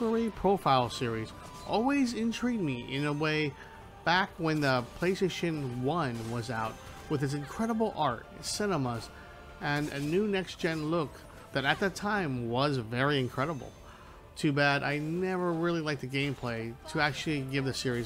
Valkyrie Profile series always intrigued me in a way back when the PlayStation 1 was out with its incredible art, cinemas, and a new next-gen look that at the time was very incredible. Too bad I never really liked the gameplay to actually give the series